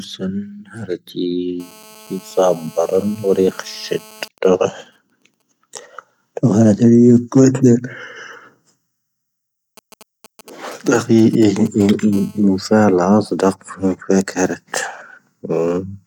ⵀⵍvⵉⴷⵣⴻⵀ ⵙ'ⵀⴰⴱⴱⴰⵔⴰⵏ. ⵀⵍvⵉⴷⵣⴻⵀ ⵙⵀⴻⵜ. ⵜⴰⵡⴰⴷ. ⵜⴰⵡⴰⴷ ⵢⴰⴷ ⴽoⴷⵉⵔ. ⴷⵀvⵉⴷⵣⴻⵀ ⵎⵙⴰⵀⴰⵍ ⴰⴰⵣ ⴷⵀⴰⴽⴼ ⵎⴽⵡⴰⴽⴰⵔⴻⵜ. ⴰⵀ, ⴱⴰⴰ, ⴱⴰⴰ.